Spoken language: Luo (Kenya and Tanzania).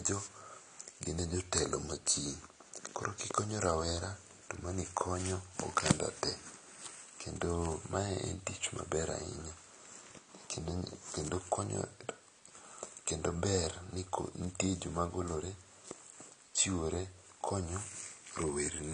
e jotelo ma kiny koro ki ikonya rawero to mano ikonyo oganda te kendo mae en tich maber ahinya kendo konyo kendo ber ni en tich magolore, chiwore, konyo rowerni.